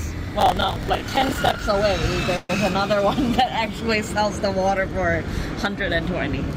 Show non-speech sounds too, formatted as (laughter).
well, no, like 10 steps away, there's another (laughs) one that actually sells the water for 120.